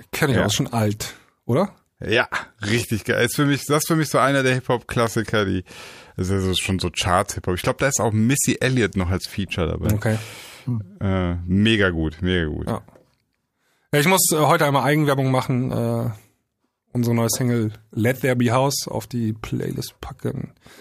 Kenne ich ja. auch schon alt, oder? Ja, richtig geil. Ist für mich, das ist für mich so einer der Hip-Hop-Klassiker, die ist also schon so Charts-Hip-Hop. Ich glaube, da ist auch Missy Elliott noch als Feature dabei. Okay. Hm. Äh, mega gut, mega gut. Ja. ja ich muss äh, heute einmal Eigenwerbung machen. Äh, unsere neue Single Let There Be House auf die Playlist packen.